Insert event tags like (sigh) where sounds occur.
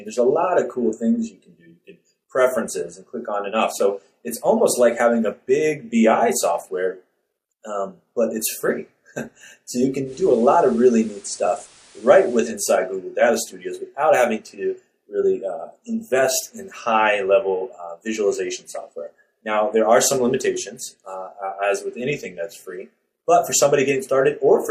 there's a lot of cool things you can do. You can preferences and click on and off. So it's almost like having a big BI software, um, but it's free. (laughs) so you can do a lot of really neat stuff right with inside Google Data Studios without having to really uh, invest in high level uh, visualization software. Now, there are some limitations, uh, as with anything that's free, but for somebody getting started or for